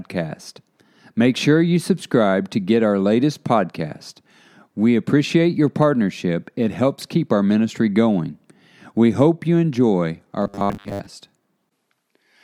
podcast. Make sure you subscribe to get our latest podcast. We appreciate your partnership, it helps keep our ministry going. We hope you enjoy our podcast.